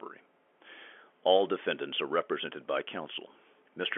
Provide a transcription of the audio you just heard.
All defendants are represented by counsel. Mr.